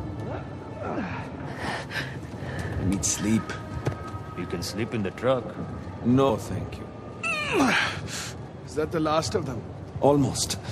hour. I need sleep. You can sleep in the truck. No, thank you. Is that the last of them? Almost.